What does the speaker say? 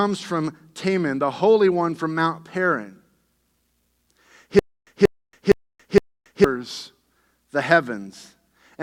comes from Teman, the Holy One from Mount Paran. His covers the heavens,